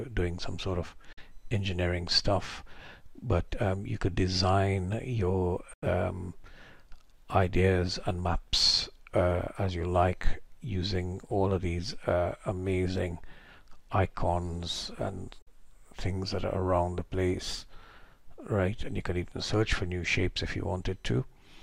doing some sort of engineering stuff. But um, you could design your um, ideas and maps uh, as you like using all of these uh, amazing icons and things that are around the place right and you can even search for new shapes if you wanted to